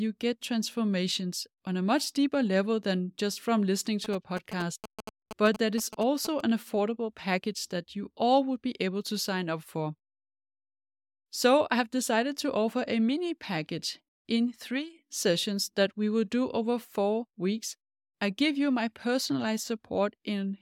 you get transformations on a much deeper level than just from listening to a podcast, but that is also an affordable package that you all would be able to sign up for. So I have decided to offer a mini package in three sessions that we will do over four weeks. I give you my personalized support in